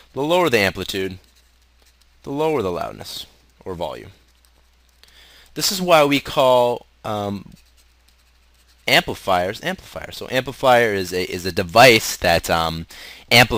the lower the amplitude, the lower the loudness or volume. This is why we call um, amplifiers amplifiers. So amplifier is a, is a device that um,